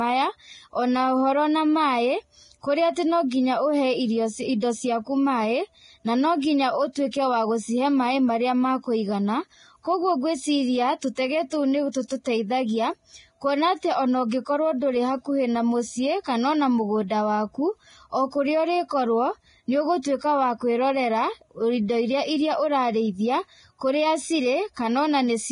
maya, ona ũhoro na maĩ, kũria atĩ no nginya ũhe irio, indo ciaku maĩ. Na no nginya ũtuĩke wa gũcihe maĩ marĩa marĩ ma kũigana. Koguo ngwiciria, tũtege tũu nit ututeithagia, kuona atĩ ona ũngĩkorwo ndũrĩ hakuhĩ na mũciĩ kana ona mũgũnda waku. O kũrĩa ũrĩkorwo, nĩ ũgũtuĩka wa kwĩrorera indo iria ũrarĩithia, kũrĩa cirĩ kana ona